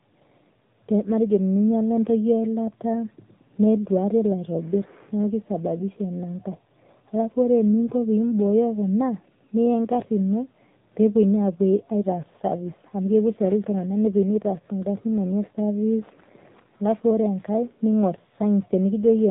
Matejo teninyala entoki eilata, netu aikata elo aitobi. Neeku kisababisha inankae. Alafu ore eninko pibooyo kuna, niya egarri ino penunui apuo aitaas service, amu kepuo oshiake iltung'anak nepuo nitaas igarrin enye service, alafu ore enkae ning'or signs tenikijoki